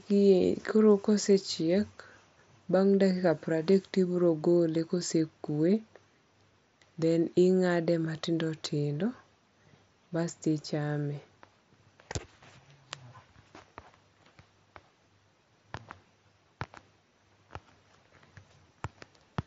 magie e, koro ka osechiek bang' dakika pradek to ibiro gole kosekwe then inga'de matindo tindo basti ichame